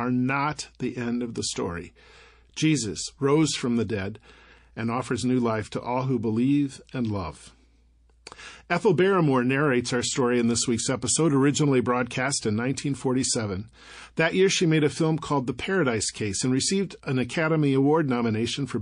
are not the end of the story. Jesus rose from the dead and offers new life to all who believe and love. Ethel Barrymore narrates our story in this week's episode, originally broadcast in 1947. That year, she made a film called The Paradine Case and received an Academy Award nomination for